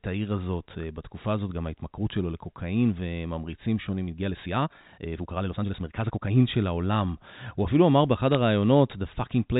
את העיר הזאת. אה, בתקופה הזאת גם ההתמכרות שלו לקוקאין וממריצים שונים הגיעה לשיאה. אה, והוא קרא ללוס אנג'לס מרכז הקוקאין של העולם. הוא אפילו אמר באחד הראיונות, The fucking